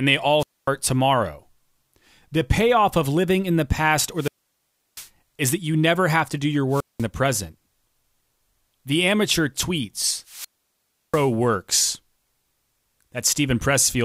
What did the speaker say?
and they all start tomorrow. The payoff of living in the past is that you never have to do your the present. The amateur tweets, works. That's Steven Pressfield